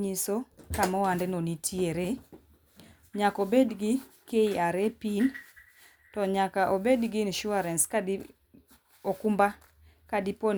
nyiso kama ohande no nitiere, nyaka obed gi kra pin, to nyaka obed gi insurance kadi okumba kadiponi